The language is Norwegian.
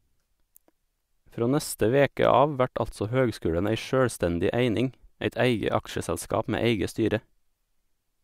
Frå neste veke av vert altså høgskulen ei sjølvstendig eining, eit eige aksjeselskap med eige styre.